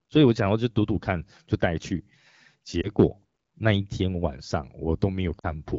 所以我讲我就赌赌看，就带去。结果那一天晚上我都没有看谱